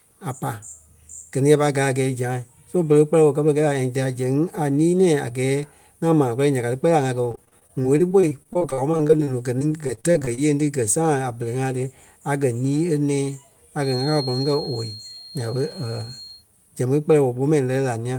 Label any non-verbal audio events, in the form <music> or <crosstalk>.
a pai. Gɛ ni ya pâi gaa a gɛɛ zã́a. So berei ɓé kpɛlɛɛ woo kɛ́ pere kɛɛ la and tela zɛŋ ŋí a lîi nɛ̃ɛ a gɛɛ ŋa maa kɔri ya ka ti. Kpɛɛ la ŋa kɔɔ woo ti ɓoi kpɔ́ gao ma ŋ́gɛ nono gɛ ni gɛ́ tɛ́ gɛ́ yeŋ ti sã́a a berei ŋai ti a gɛ́ lîi e nɛ̃ɛ. A gɛ́ ŋá kɛ́ a gɔlɔŋɔɔ ǹyɛɛ owei. Nya ɓé <hesitation> zɛŋ ɓé kpɛlɛɛ woo ɓó mɛni lɛ́lɛ la a ńîa.